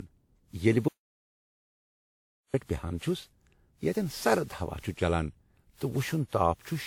ییٚلہ بہٕ پیٹھ بیہان چھس ییٚتین سرد ہوا چھ چلان تہٕ وشُن تاپھ چھم